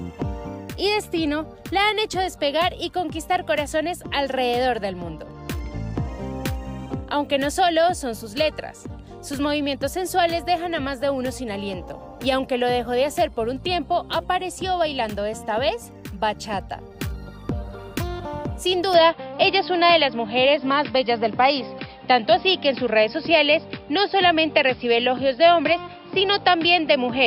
y Destino la han hecho despegar y conquistar corazones alrededor del mundo aunque no solo son sus letras. Sus movimientos sensuales dejan a más de uno sin aliento, y aunque lo dejó de hacer por un tiempo, apareció bailando esta vez bachata. Sin duda, ella es una de las mujeres más bellas del país, tanto así que en sus redes sociales no solamente recibe elogios de hombres, sino también de mujeres,